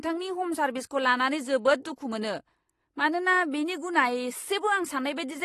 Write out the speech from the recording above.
नोंथांनि ह'म सार्विसखो लानानै जोबोद दुखु मोनो, मानोना बेनि गुनआ एसेबो आं साननाय बायदि